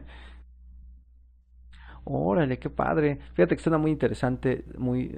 Órale, qué padre. Fíjate que suena muy interesante, muy,